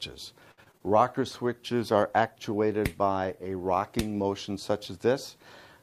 Rocker switches are actuated by a rocking motion such as this.